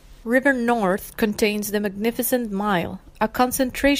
River North contains the Magnificent Mile, a concentration